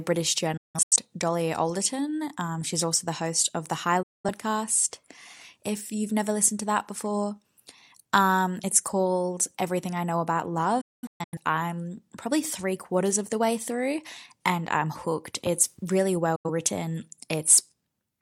British journalist Dolly Alderton. Um, she's also the host of the High Low podcast, if you've never listened to that before. Um, it's called Everything I Know About Love, and I'm probably three quarters of the way through, and I'm hooked. It's really well written, it's